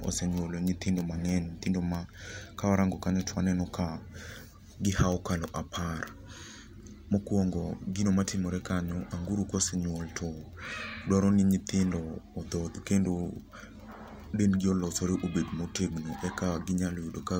moko ose nyuolo nyithindo mang'eny nyithindo ma kawarango to waneno ka gihawo kar apar. Mokuongo gino matimore kanyao, anguro ka osenyuol to dwaro ni nyithindo odhodh kendo min gi olosre obed motegno eka ginyalo yudo kaka